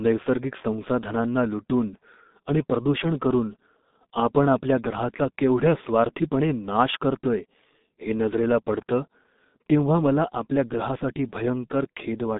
नैसर्गिक संसाधनांना लुटून आणि प्रदूषण करून आपण आपल्या ग्रहाचा केवढ्या स्वार्थीपणे नाश करतोय हे नजरेला पडतं तेव्हा मला आपल्या ग्रहासाठी भयंकर खेद